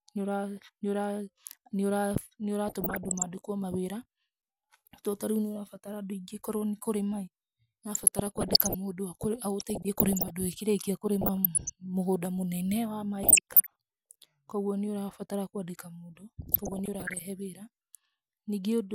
nĩ ũratũma andũ maandĩkwo mawĩra to tarĩu nĩ ũrabatara andũ aingĩ, korwo nĩ kũrĩma ĩ, nĩ ũrabatara kũandĩka mũndũ agũteithie kũrĩma, ndũĩkĩrĩkia kũrĩma mũgũnda mũnene wa ma acre. Koguo nĩ ũrabatara kũandĩka mũndũ, koguo nĩ ũrarehe wĩra. Ningĩ ũndũ